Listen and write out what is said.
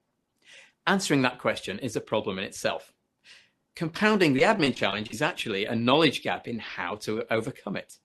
Answering that question is a problem in itself. Compounding the admin challenge is actually a knowledge gap in how to overcome it.